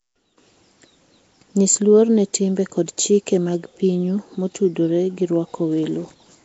Nyis luor ne timbe kod chike mag pinyu motudore gi rwako welo.